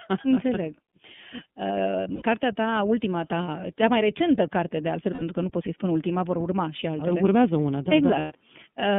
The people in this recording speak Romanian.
mea. Înțeleg. Ehm, cartea ta, ultima ta, cea mai recentă carte de altfel, pentru că nu pot să-i spun ultima, vor urma și altele. Urmează una, da. Exact. Da,